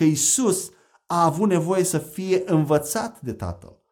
Isus a avut nevoie să fie învățat de Tatăl.